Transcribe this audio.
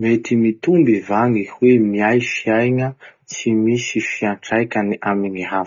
Mety mitomby va gny hoe miay fiaigna tsy misy fiatraikany amy gny